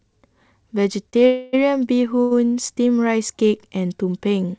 Vegetarian Bee Hoon Steamed Rice Cake and Tumpeng